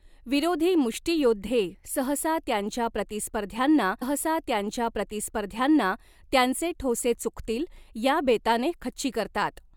विरोधी मुष्टियोद्धे सहसा त्यांच्या प्रतिस्पर्ध्यांना, त्यांचे ठोसे चुकतील ह्या बेताने खच्ची करतात.